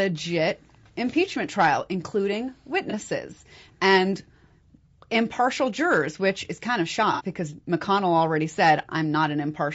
legit impeachment trial, including witnesses and impartial jurors, which is kind of shot because McConnell already said, I'm not an impartial